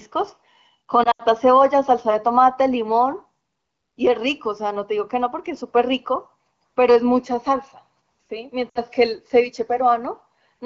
mariscos, con harta cebolla, salsa de tomate, limón, y es rico, o sea, no te digo que no porque es súper rico, pero es mucha salsa, ¿sí? Mientras que el ceviche peruano,